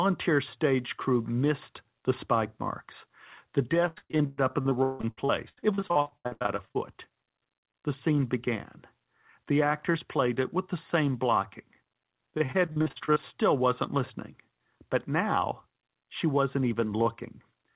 volunteer stage crew missed the spike marks. The desk ended up in the wrong place. It was off by about a foot. The scene began. The actors played it with the same blocking. The headmistress still wasn't listening, but now she wasn't even looking.